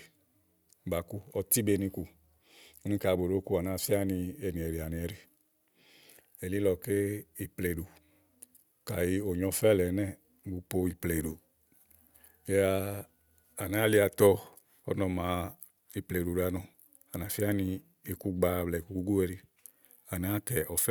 bàá ku ɔtí be nikù úni kayi bù ɖòó ku à nàáa fía ni ènì èɖì àni ɛɖí elílɔké, ìplèɖù, kayi ò nyo ɔfɛ̀ lèe ɛnɛ́ɛ̀ bu po ìplèɖù yá à nàáa li atɔ ɔnɔ màa ìplèɖu ɖàa nɔ̀ à nà fía ni ikugbàa blɛ̀ɛ ikugúgú ɛɖí a nàáa kɛ̀ ɔfɛ́